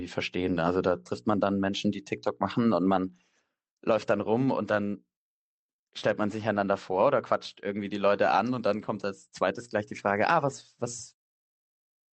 verstehen. Also da trifft man dann Menschen, die TikTok machen und man läuft dann rum und dann stellt man sich einander vor oder quatscht irgendwie die Leute an und dann kommt als zweites gleich die Frage, ah, was, was, was machst du so? Machst, du